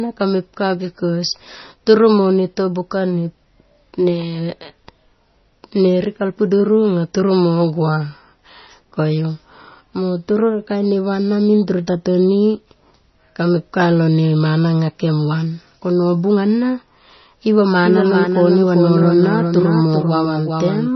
ena kamepka bikos toro mone to buka ne herek alpudo anga toro mo gua. Koyu mo toro alo ne kain neva ana nuin toro ta toni ka mepka anga lo kain neva anga kem van ko nobung ana iva manalon kone o nolo ana toro mo gua vante